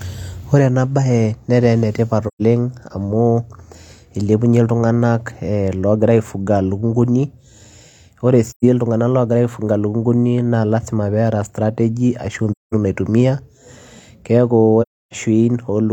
Ore ena bayee netaa ene tipat oleng too ilntunganak ogiraa aifunga ilukunguni amuu lazima peyiee etaa strategy keekuu inkashin